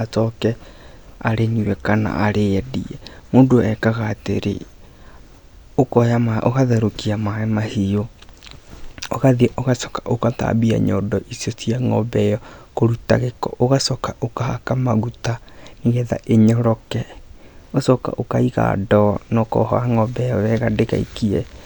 acoke arĩnyue kana arĩendie, mũndũ ekaga atĩrĩ, ũkoya ma ũgatherũkia maaĩ mahiũ, ũgathiĩ ũgacoka ũgathabia nyondo icio cia ng'ombe ĩyo kũruta gĩko, ũgacoka ũkahaka maguta nĩgetha ĩnyoroke, ũgacoka ũkaiga ndoo na ũkoha ng'ombe ĩyo wega ndĩgaikie